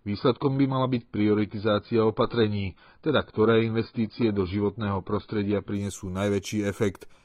Výsledkom by mala byť prioritizácia opatrení, teda ktoré investície do životného prostredia prinesú najväčší efekt,